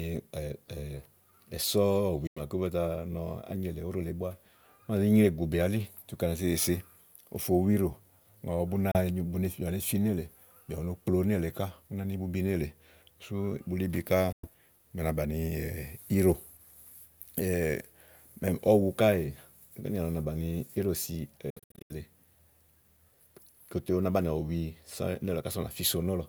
èsɔ̀ ɔ̀wi màaké ówó ba za nɔ óɖò lèe búáú ná zé nyrégùbìà elí tu kɛ̀nìà so èsèse ofo wu íɖò awu bú náa nyo bìà be fi nélèe bìà no kplo nélèe ká bú nèé ni bubi nélèe sú bulíbi bìà u na bàni íɖò ɔ̀wu káèè úni àlɔ na bàni íɖò si á yi èle. klekle ú nàá banìi ɔwi kása ú nà físo nɔ̀lɔ.